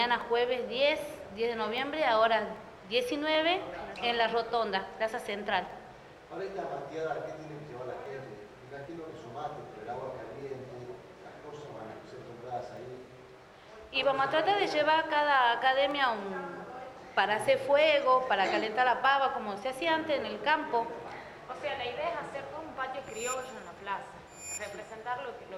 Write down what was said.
jueves 10, 10 de noviembre, ahora.. horas 19 en la rotonda, Plaza Central. Y vamos a tratar de llevar a cada academia un, para hacer fuego, para calentar la pava, como se hacía antes en el campo. O sea, la idea es hacer todo un patio criollo en la plaza, representar lo